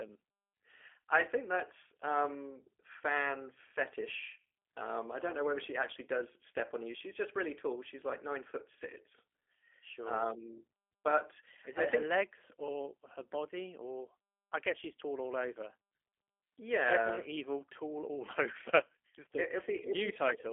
them. I think that's um, fan fetish. Um, I don't know whether oh. she actually does step on you. She's just really tall. She's like nine foot six. Sure. Um, but is it think... her legs or her body or I guess she's tall all over. Yeah, Resident Evil tall all over is the it'd be, it'd new be, title.